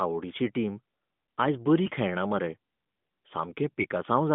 आवडीची टीम आयज बरी खेळना मरे. सामकें पिकासांव